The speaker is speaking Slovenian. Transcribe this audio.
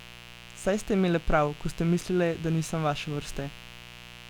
Saj ste imele prav, ko ste mislile, da nisem vaše vrste.